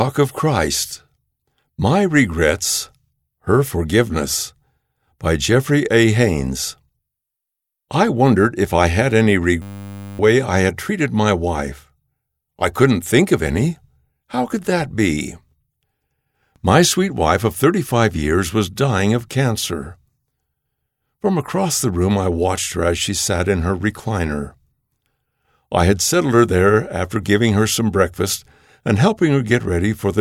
of Christ. My Regrets, Her Forgiveness by Jeffrey A. Haynes. I wondered if I had any regrets way I had treated my wife. I couldn't think of any. How could that be? My sweet wife of 35 years was dying of cancer. From across the room, I watched her as she sat in her recliner. I had settled her there after giving her some breakfast and helping her get ready for the